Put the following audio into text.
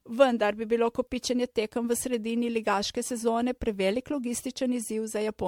Vendar bi bilo kopičenje tekem v sredini ligaške sezone prevelik logističen izziv za